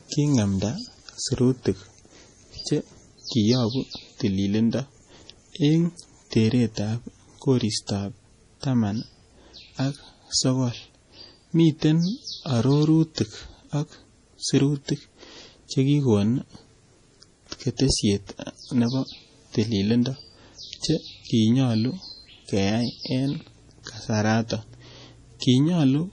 king'emda sirutik che kiyoku tililindo eng teret ap koristap taman ak sokol miten arorutik ak sirutik chekikon ketesiet nepo tililindo chekinyolu keyai en kasarata konyolu